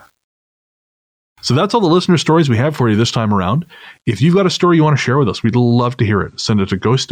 so that's all the listener stories we have for you this time around. If you've got a story you want to share with us, we'd love to hear it. Send it to